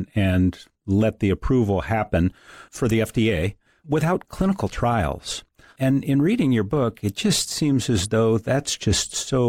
and let the approval happen for the FDA without clinical trials. And in reading your book, it just seems as though that's just